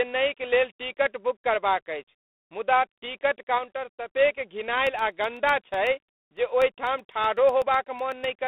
चेन्नईक लेल ticket book करबाक अछि मुदा टिकट काउंटर ततेक घिनायल आ गंदा छै जे ओहिठाम ठाढ़ो होबाक मन नहि